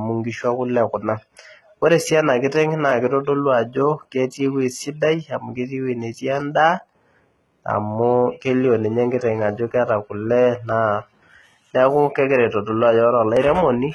amu inkishu ekule kuna ore sii ena kiteng naa kitodolu ajo ketii ewueji sidai amu ketii ewueji netii endaa amu kelio niinye enkiteng ajo keeta kule naa neku kegira aitodolu ajo ore olairemoni